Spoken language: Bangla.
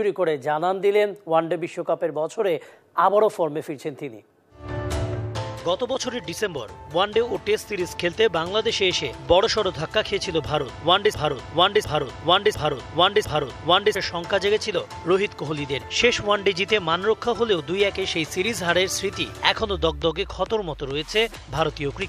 করে জানান দিলেন ওয়ানডে বিশ্বকাপের বছরে আবারও ফর্মে ফিরছেন তিনি গত বছরের ডিসেম্বর ওয়ানডে ও টেস্ট সিরিজ খেলতে বাংলাদেশে এসে বড়সড় ধাক্কা খেয়েছিল ভারত ওয়ানডে ওয়াশের শঙ্কা জেগেছিল রোহিত কোহলিদের শেষ ওয়ানডে জিতে মানরক্ষা হলেও দুই একে সেই সিরিজ হারের স্মৃতি এখনও দগদগে ক্ষতর মতো রয়েছে ভারতীয়